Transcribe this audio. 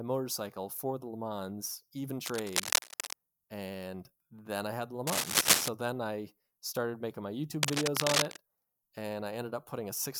motorcycle for the Le Mans, even trade, and then I had the Le Mans. So then I started making my YouTube videos on it, and I ended up putting a six